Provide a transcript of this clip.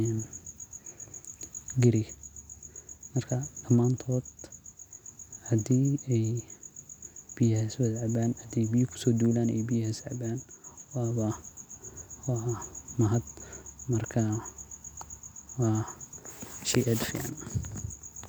In giri marka la maantood. Haddii ay biyo isu caaban ay biyo kusud duulaan ay biyo saaban waa wa waa mahad. Markaa waa shi adkeena.